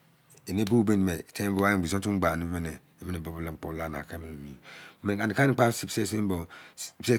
timi bolou-bumẹ tẹn bọ mẹ se tum